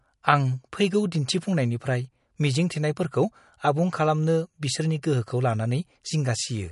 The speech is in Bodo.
आं फैगौ दिन्थिफुंनायनिफ्राय मिजिं थिनायफोरखौ आबुं खालामनो बिसोरनि गोहोखौ लानानै जिंगासियो।